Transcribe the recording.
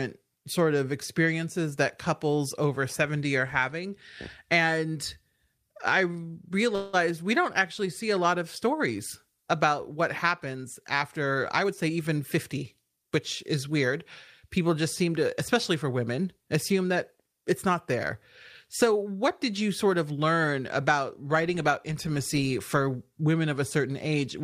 sort of experiences that couples over 70 are having. And I realized we don't actually see a lot of stories about what happens after, I would say, even 50, which is weird. People just seem to, especially for women, assume that it's not there. So, what did you sort of learn about writing about intimacy for women of a certain age